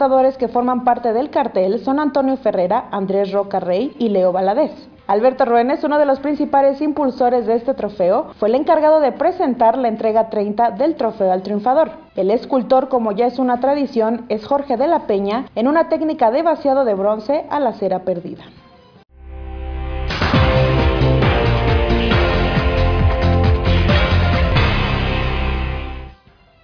matadores que forman parte del cartel son Antonio Ferrera, Andrés Roca Rey y Leo Valadez. Alberto Ruénes, uno de los principales impulsores de este trofeo, fue el encargado de presentar la entrega 30 del trofeo al triunfador. El escultor, como ya es una tradición, es Jorge de la Peña en una técnica de vaciado de bronce a la cera perdida.